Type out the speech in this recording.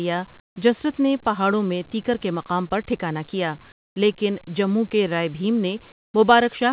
لیا جسرت نے پہاڑوں میں تیکر کے مقام پر ٹھکانہ کیا لیکن جمّون کے رائے بہیم نے مبارک شاہ